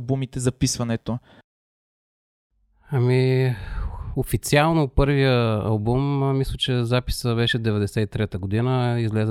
албумите записването? Ами, Официално първия албум, мисля, че записа беше 93-та година, излезе